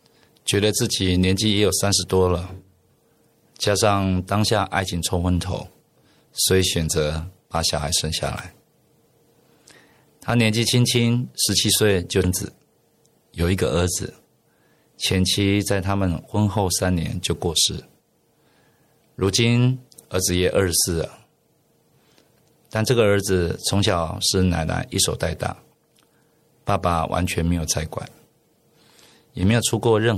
觉得自己年纪也有三十多了，加上当下爱情冲昏头，所以选择把小孩生下来。他年纪轻轻，十七岁就生子，有一个儿子，前妻在他们婚后三年就过世，如今儿子也二十四了。但这个儿子从小是奶奶一手带大，爸爸完全没有在管，也没有出过任